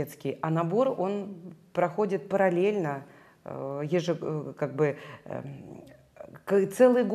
детский, а набор он проходит параллельно, еже, как бы эм, целый